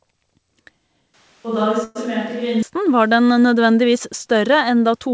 Og da vi summerte gevinsten var den nødvendigvis større enn da